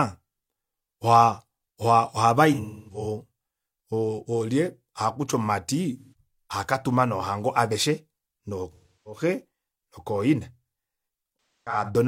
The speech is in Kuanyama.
oha oha ohavayi nee voo o- o olye ohakuti omumati ohaka tuma nee ohango aveshe nokooxe nokoina okaadona